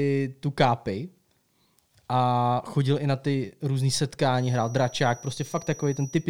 i tu kápy. A chodil i na ty různý setkání, hrál dračák, prostě fakt takový ten